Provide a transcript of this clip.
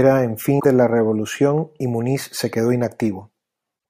era en fin de la revolución y Muniz se quedó inactivo.